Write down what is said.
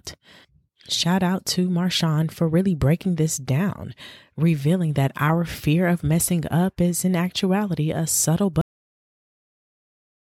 Shout out to Marshawn for really breaking this down, revealing that our fear of messing up is in actuality a subtle but